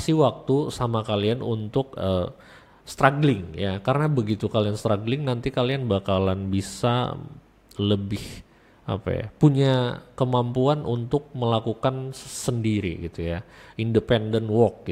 kasih waktu sama kalian untuk uh, struggling ya karena begitu kalian struggling nanti kalian bakalan bisa lebih apa ya punya kemampuan untuk melakukan sendiri gitu ya independent work